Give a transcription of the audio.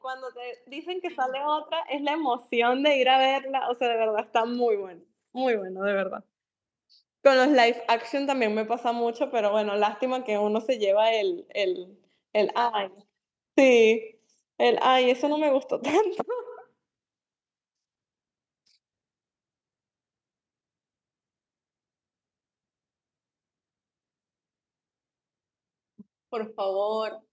cuando te dicen que sale otra es la emoción de ir a verla, o sea, de verdad está muy bueno, muy bueno, de verdad. Con los live action también me pasa mucho, pero bueno, lástima que uno se lleva el, el, el, ay, sí, el, ay, eso no me gustó tanto. Por favor,